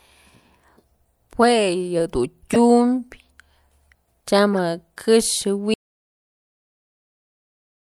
jue yëdun tyumbyë tyam je'e këxë